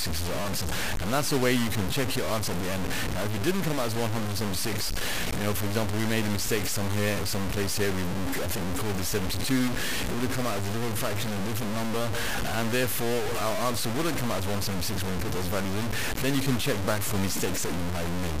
as an answer. And that's a way you can check your answer at the end. Now, if it didn't come out as 176, you know, for example, we made a mistake some here, some place here. We, we, I think we called this 72. It would have come out as a different fraction, a different number, and therefore our answer wouldn't come out as 176 when we put those values in. Then you can check back for mistakes that you might have made.